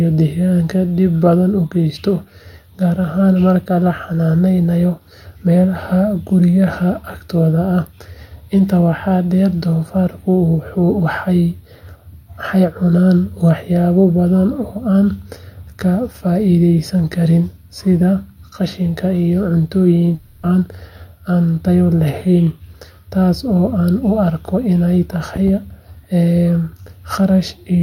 deegaanka dhib badan u geysta, gaar ahaan marka la xannaaneeyo meelaha guryaha agtooda ah. Intaa waxaa dheer, doofaarradu waxay cunaan waxyaabo badan oo aan ka faa’iidaysan karin, sida qashinka iyo cuntooyinka aan tayo lahayn, taasoo aan u arko inay tahay kharash